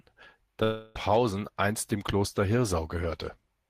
dass Schafhausen einst dem Kloster Hirsau gehörte.